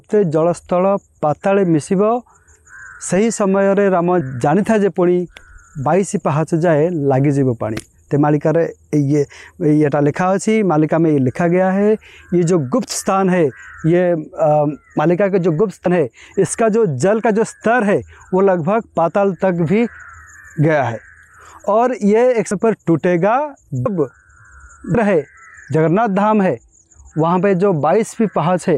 गुप्त जलस्थल पाताले मिसीब सही समय रे राम जानी था ବାଇଶ ପାହାଚ पहाच जाए लगिज पा मालिका रे ये ये लिखा अच्छी मालिका में ये लिखा गया है ये जो गुप्त स्थान है ये आ, मालिका का जो गुप्त स्थान है इसका जो जल का जो स्तर है वो लगभग पाताल तक भी गया है और ये एक समय पर टूटेगा जब है जगन्नाथ धाम है वहाँ पे जो भी पहाच है